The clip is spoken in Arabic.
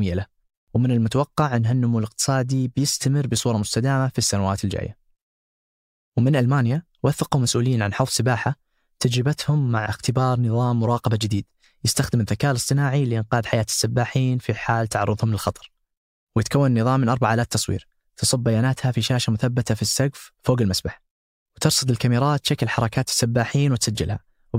له ومن المتوقع أن النمو الاقتصادي بيستمر بصورة مستدامة في السنوات الجاية ومن ألمانيا وثقوا مسؤولين عن حوض سباحة تجربتهم مع اختبار نظام مراقبة جديد يستخدم الذكاء الاصطناعي لإنقاذ حياة السباحين في حال تعرضهم للخطر ويتكون النظام من أربع آلات تصوير تصب بياناتها في شاشة مثبتة في السقف فوق المسبح وترصد الكاميرات شكل حركات السباحين وتسجلها